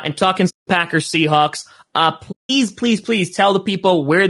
and talking Packers Seahawks. Uh, please, please, please tell the people where